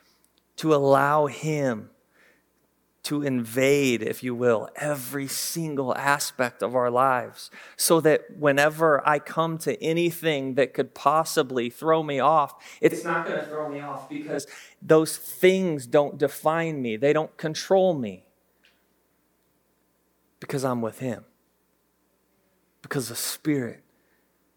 to allow Him to invade, if you will, every single aspect of our lives so that whenever I come to anything that could possibly throw me off, it's not going to throw me off because those things don't define me, they don't control me because I'm with Him because the Spirit